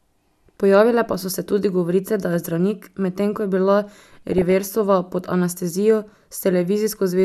Pojavile pa so se tudi govorice, da je zdravnik, medtem ko je bila Riversova pod anestezijo, s televizijsko